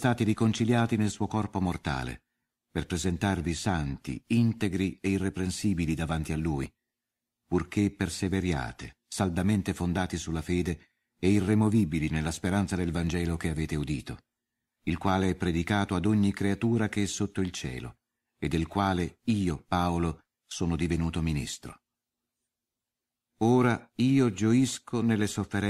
stati riconciliati nel suo corpo mortale, per presentarvi santi, integri e irreprensibili davanti a Lui, purché perseveriate, saldamente fondati sulla fede e irremovibili nella speranza del Vangelo che avete udito, il quale è predicato ad ogni creatura che è sotto il cielo, e del quale io, Paolo, sono divenuto ministro. Ora io gioisco nelle sofferenze